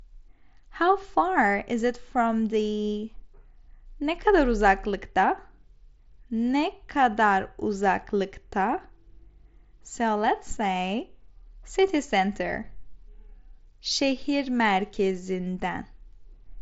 How far is it from the Ne kadar uzaklıkta? Ne kadar uzaklıkta? So let's say city center. Şehir merkezinden.